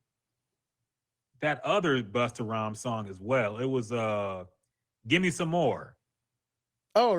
that other Busta Rhymes song as well. It was uh Give Me Some More. Oh,